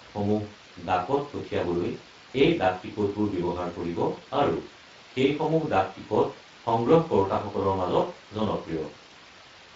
কাৰ্ডসমূহ ডাকত পঠিয়াবলৈ এই ডাকটিকটবোৰ ব্যৱহাৰ কৰিব, আৰু সেইসমূহ ডাকটিকট সংগ্ৰহ কৰোঁতাসকলৰ মাজত জনপ্ৰিয়।